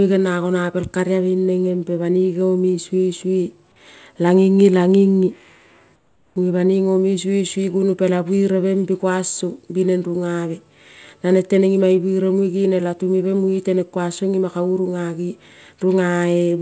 genia gona pel gel abe, genia gona pel kariabe banoi nome iswe iswe, lanen lanen mune banoi nome iswe, iswe guono pela buere be kuan song nen runia be nanen tenen i buere muoe gene latu pelen mune tenen kuanson karu runa buere